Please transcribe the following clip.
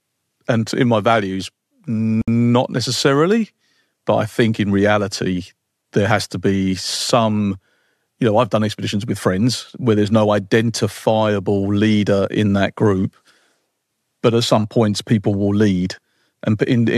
and in my values, not necessarily, but I think in reality, there has to be some. You know, I've done expeditions with friends where there's no identifiable leader in that group, but at some points, people will lead and in in